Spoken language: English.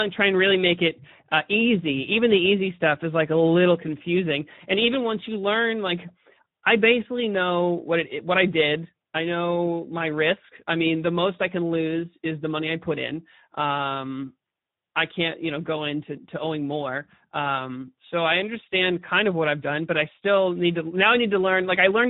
try and really make it uh, easy. Even the easy stuff is like a little confusing, and even once you learn, like I basically know what it what I did I know my risk. I mean, the most I can lose is the money I put in. Um, I can't, you know, go into to owing more. Um, so I understand kind of what I've done, but I still need to now I need to learn like I learned